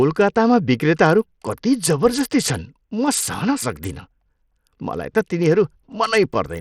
कोलकातामा विक्रेताहरू कति जबर्जस्ती छन्, म सहन सक्दिनँ। मलाई त तिनीहरू मनै पर्दैन।